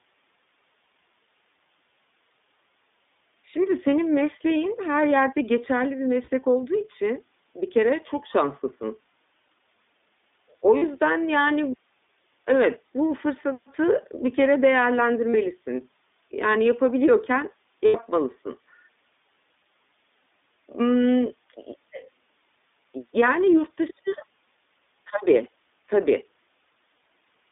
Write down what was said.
Şimdi senin mesleğin her yerde geçerli bir meslek olduğu için bir kere çok şanslısın. O yüzden yani evet bu fırsatı bir kere değerlendirmelisin. Yani yapabiliyorken yapmalısın. Hmm, yani yurt dışı tabii tabii